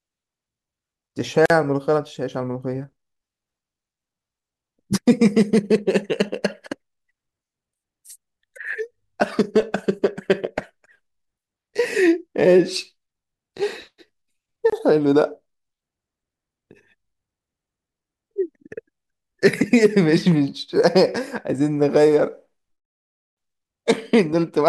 تشهي على الملوخيه ولا ما تشهيش على الملوخيه ايش حلو ده مش مش عايزين نغير نلت مع